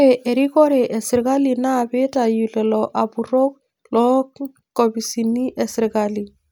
erikore esirkali naa piitayu lelo apurrok loonkopisini esirkali